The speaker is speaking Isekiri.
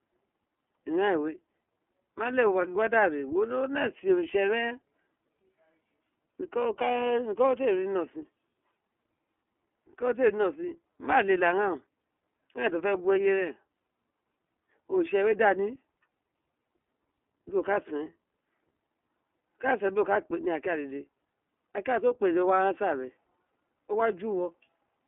ighaan renghen a ma vele uvowo gba gin wo ne sen oritse ren niko wo lea te ri nino ro sin niko te ri ni no sin ma lele aghan o ig haan ti o fe gu wo eyewe ren oritse ode da ni di wo ka sen ka sen di uwo ka kpe ha ira ki ra dede ira ki ira ta uwo ma kpe gege o wa o wa je, uwo